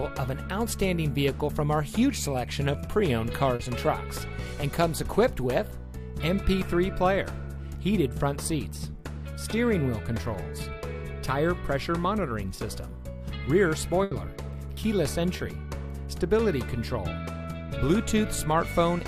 of an outstanding vehicle from our huge selection of pre owned cars and trucks, and comes equipped with MP3 player, heated front seats, steering wheel controls, tire pressure monitoring system, rear spoiler, keyless entry, stability control, Bluetooth smartphone